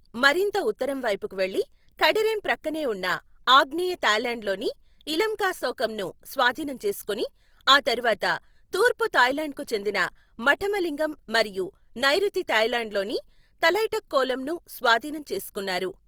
మరింత ఉత్తరం వైపుకు వెళ్లి కడరేం ప్రక్కనే ఉన్న ఆగ్నేయ థాయ్లాండ్లోని ఇలంకాశోకంను స్వాధీనం చేసుకుని, ఆ తర్వాత తూర్పు థాయ్లాండ్కు చెందిన మఠమలింగం మరియు నైరుతి థాయ్లాండ్లోని తలైటక్కోలమ్ను స్వాధీనం చేసుకున్నారు.